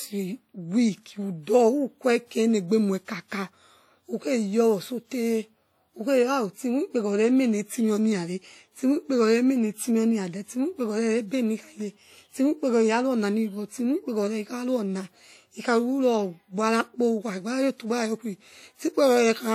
weeki sabote udole ukuekienegbe huckaka wkeyosote ha stimsimajone emengetimeaikhare timoekpogore omeneti meoni khade timoipigoro obe narikhaye timoikpegoro i khadonaniri gho imoimpegoro re ikhawong thirurogbara uky ukhagbara foto ug bave yokwre ikpegovorekne